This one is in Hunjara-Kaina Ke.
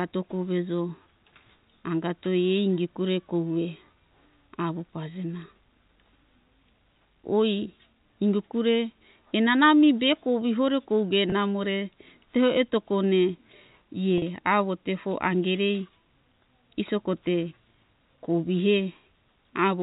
engato kovezo angato ai ingi kure koue awo pazena oi ingi kure enana mi be kovi hore koge namore teho eto kone ye awo tefo angerei isoko te kovihe awo